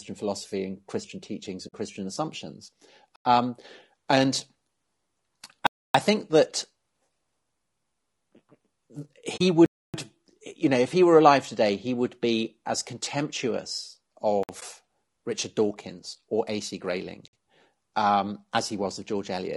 Christian philosophy and Christian teachings and Christian assumptions, um, and I think that he would you know, if he were alive today, he would be as contemptuous of Richard Dawkins or A.C. Grayling um, as he was of George Eliot.